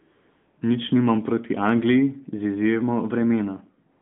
Nič nimam niti proti Angliji, z izjemo vremena.